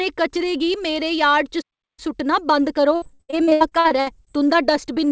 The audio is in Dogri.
कचरे गी मेरे यार्ड च सु'ट्टना बंद करो। एह् मेरा घर ऐ, तुं'दा डस्टबिन